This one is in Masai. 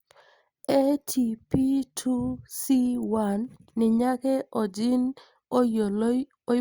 ATP2C1 ninye ake ogene oyioloi